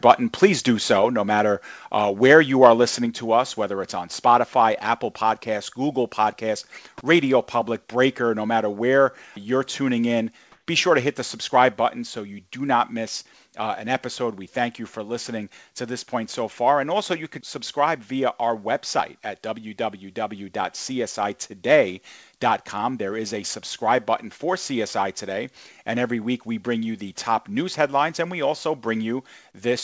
button. Please do so, no matter uh, where you are listening to us, whether it's on Spotify, Apple Podcasts, Google Podcasts, RadioPublic, Breaker, no matter where you're tuning in. Be sure to hit the subscribe button so you do not miss uh, an episode. We thank you for listening to this point so far. And also, you can subscribe via our website at www.csitoday.com. There is a subscribe button for CSI Today. And every week, we bring you the top news headlines and we also bring you this